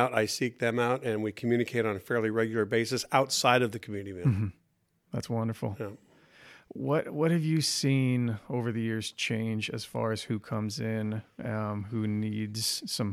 out, I seek them out, and we communicate on a fairly regular basis outside of the community meal. Mm-hmm. That's wonderful. Yeah. What what have you seen over the years change as far as who comes in, um, who needs some